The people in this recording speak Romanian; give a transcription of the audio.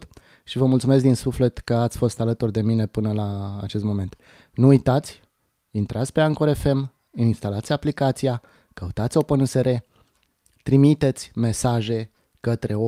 și vă mulțumesc din suflet că ați fost alături de mine până la acest moment. Nu uitați, intrați pe Anchor FM, instalați aplicația, căutați OpenUSR, trimiteți mesaje către